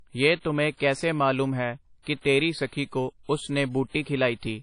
ਯਹ ਤੁਮੇਂ ਕੈਸੇ ਮਾਲੂਮ ਹੈ ਕਿ ਤੇਰੀ ਸਖੀ ਕੋ ਉਸ ਨੇ ਬੂਟੀ ਖਿਲਾਈ ਥੀ